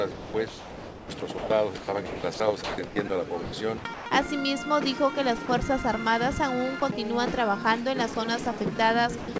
horas después nuestros soldados estaban emplazados atendiendo a la población. Asimismo dijo que las Fuerzas Armadas aún continúan trabajando en las zonas afectadas